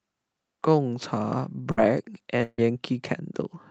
Gongcha Bragg and Yankee Candle